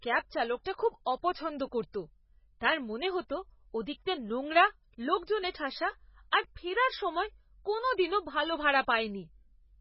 Cab চালকটা খুব অপছন্দ করত। তার মনে হত ওদিকটা নোংরা, লোকজনে ঠাসা আর ফেরার সময় কোনোদিনও ভালো ভাড়া পায়নি।